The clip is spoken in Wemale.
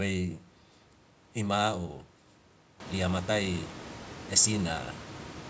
wei ima'u lia matai esina.